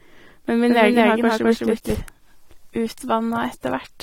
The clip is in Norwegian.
Men min egen har kanskje blitt litt utvanna etter hvert.